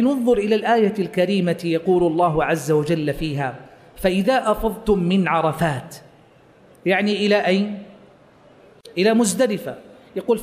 انظر إلى الآية الكريمة يقول الله عز وجل فيها فإذا أفضتم من عرفات يعني إلى أين؟ إلى مزدلفة يقول